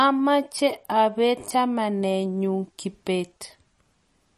mameche abeet chamanenyu Kibet